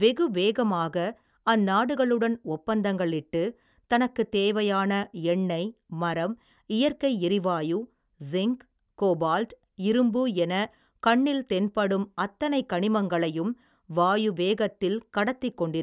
வெகு வேகமாக அந்நாடுகளுடன் ஒப்பந்தங்களிட்டு தனக்குத் தேவையான எண்ணெய் மரம் இயற்கை எரிவாயு ஸின்க் கோபால்ட் இரும்பு எனக் கண்ணில் தென்படும் அத்தனை கனிமங்களையும் வாயு வேகத்தில் கடத்திக்